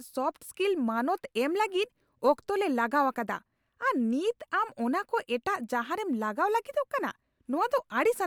Soft skill ᱢᱟᱱᱚᱛ ᱮᱢ ᱞᱟᱹᱜᱤᱫ ᱚᱠᱛᱚ ᱞᱮ ᱞᱟᱜᱟᱣ ᱟᱠᱟᱫᱟ ᱟᱨ ᱱᱤᱛ ᱟᱢ ᱚᱱᱟ ᱠᱚ ᱮᱴᱟᱜ ᱡᱟᱦᱟᱨᱮᱢ ᱞᱟᱜᱟᱣ ᱞᱟᱹᱜᱤᱫᱚᱜ ᱠᱟᱱᱟ ? ᱱᱚᱣᱟ ᱫᱚ ᱟᱹᱲᱤᱥ